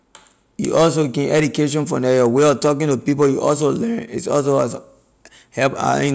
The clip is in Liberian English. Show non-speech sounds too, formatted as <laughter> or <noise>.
you also gain education from the your way of talking to people you also learn is also <hesitation> you